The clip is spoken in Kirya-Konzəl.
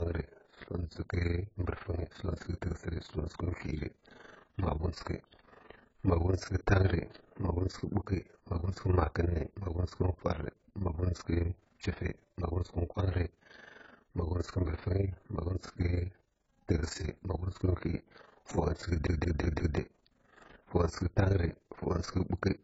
rə səlotsuk brəfəng rə səlotsukə təghəs rə səlotsukə hwi rə maghətsukə maghətsukə tang rə maghətsukə makə r rə, maghətsuk fwar rə maghətsuk chifə rə maghətsuk wkang rə maghətsukə brəfəng rə maghətsukə təghəsɗ maghətsukə hwi rə fuwtskaukə fuwtsukə tang rə fuwtsuk bukə